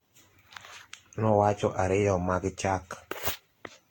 nowacho ariyo mag chak